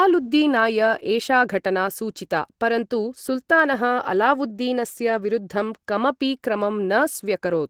जलालुद्दीनाय एषा घटना सूचिता, परन्तु सुल्तानः अलावुद्दीनस्य विरुद्धं कमपि क्रमं न स्व्यकरोत्।